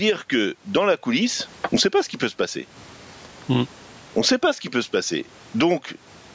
dire que dans la coulisse, on ne sait pas ce qui peut se passer. Mm. On ne sait pas ce qui peut se passer. Donc